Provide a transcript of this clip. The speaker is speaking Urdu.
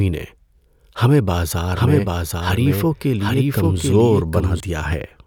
نے ہمیں بازار میں حریفوں کے لیے کمزور بنا دیا ہے۔